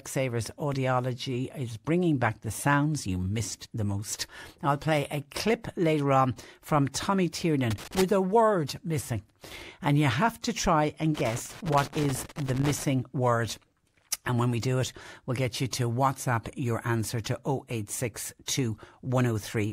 Specsavers Audiology is bringing back the sounds you missed the most. I'll play a clip later on from Tommy Tiernan with a word missing, and you have to try and guess what is the missing word. And when we do it, we'll get you to WhatsApp your answer to 0862 103